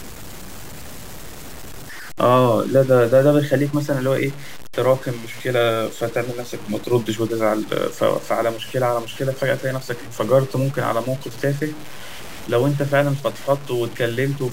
اه لا ده ده ده بيخليك مثلا اللي هو ايه تراكم مشكله فتعمل نفسك ما تردش وتزعل آه، ف- فعلى مشكله على مشكله فجاه تلاقي نفسك انفجرت ممكن على موقف تافه لو انت فعلا فضفضت واتكلمت